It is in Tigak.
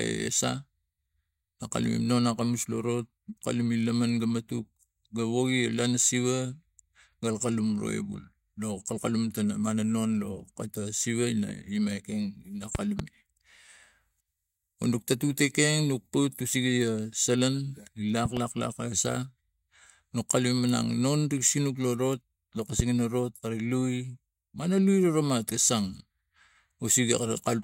esa akalume non akamus no rot kalkalum laman lo kono nuk leu elai lo lana paspasal ekeng no siva inang lakman sakai esa akalume non akamus lo rot kalkalum laman goi matut ga wogi lana siva gal kalum ro walo kalkalum tana mano no lo kata siva ina ima ekeng ina kalume. Po nuk tatut ekeng nuk puat tu sege a salan lak- lak- lak a sa no kalume manang non nuk sinuk lo rot no kaseng ra rot mana loi ramat ga sang usege gara